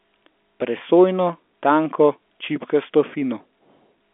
Presojno, tanko, čipkasto fino.